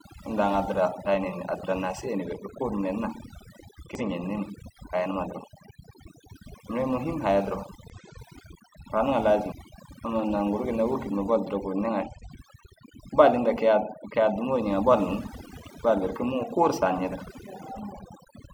inda aŋ addira tayi ni addira nasiya ni berke kuu ru miren na kizii ru cenni ni haya numa duro. Mire muhim haya duro haraniŋo laazim Amma unnu aŋ guru ginna wôkidma bol duro guruunne ŋa Bol inda ke- i a ke- i addimuu ru ñiŋa bol mûum bol berke mûuŋo kuu ru saar ñidirig.